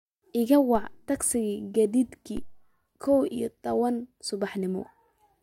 iga wac tagsi gegida kow iyo tawan subaxnimo